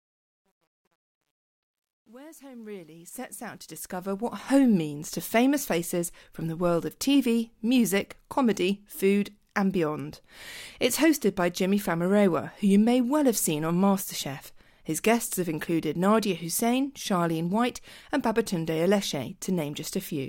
You Who Robs a Banksy. Where's Home Really sets out to discover what home means to famous faces from the world of TV, music, comedy, food, and beyond. It's hosted by Jimi Famurewa, who you may well have seen on MasterChef. His guests have included Nadiya Hussain, Charlene White, and Babatunde Aleshe, to name just a few.